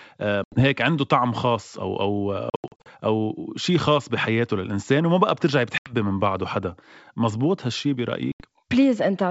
آه، هيك عنده طعم خاص او او او, أو شيء خاص بحياته للانسان وما بقى بترجعي بتحبي من بعده حدا مزبوط هالشي برايك بليز انت